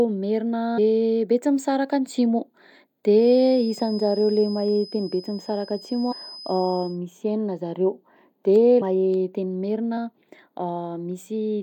merina de betsimisaraka antsimo, de isanjareo le mahe tegny betsimisaraka atsimo a misy enina zareo, de mahe teny merina misy